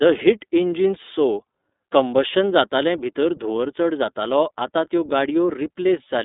the heat engines so, combustion जातालें भितर धुंवर चड जातालो आता त्यो गाडयो रिप्लेस